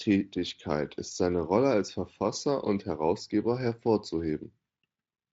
Lehrtätigkeit ist seine Rolle als Verfasser und Herausgeber hervorzuheben.